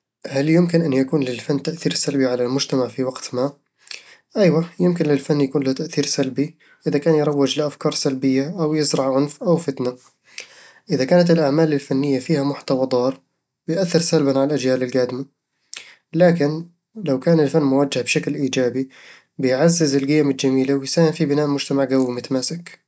هل يمكن أن يكون للفن تأثير سلبي على المجتمع في وقت ما؟ أيوه، يمكن للفن يكون له تأثير سلبي إذا كان يروج لأفكار سلبية أو يزرع العنف أو الفتنة إذا كانت الأعمال الفنية فيها محتوى ضار بتأثر سلبًا على الأجيال القادمة لكن لو كان الفن موجه بشكل إيجابي، بيعزز القيم الجميلة ويساهم في بناء مجتمع قوي ومتماسك